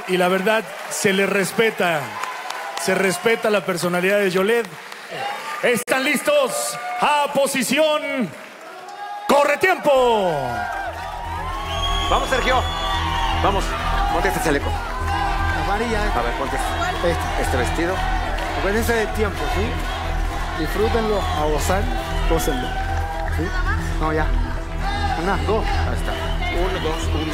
y la verdad se le respeta, se respeta la personalidad de Yoled. ¿Están listos? A posición. ¡Corre tiempo! Vamos, Sergio. Vamos, ponte este chaleco. Amarilla. Eh. A ver, ponte este, este, este. vestido. Acuérdense de tiempo, ¿sí? Disfrútenlo, a gozar, ¿sí? No, ya. Una, dos. Ahí está. Uno, dos, uno,